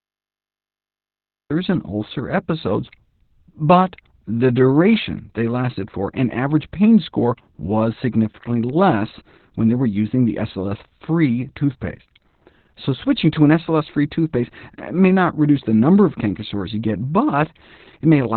ulcers and ulcer episodes, but the duration they lasted for and average pain score was significantly less when they were using the SLS-free toothpaste. So switching to an SLS-free toothpaste eh, may not reduce the number of canker sores you get, but it may allow